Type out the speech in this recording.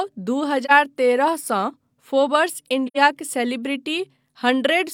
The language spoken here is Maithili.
दू हजर तेरहसँ फोर्ब्स इंडियाक सेलिब्रिटी हंड्रेड